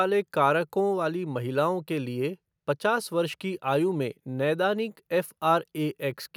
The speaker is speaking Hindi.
वाले कारकों वाली महिलाओं के लिए पचास वर्ष की आयु में नैदानिक एफ़आरएएक्स